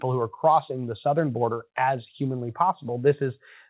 who are crossing the southern border as humanly possible. This is